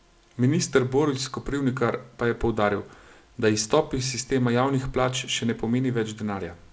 Minister Boris Koprivnikar pa je poudaril, da izstop iz sistema javnih plač še ne pomeni več denarja.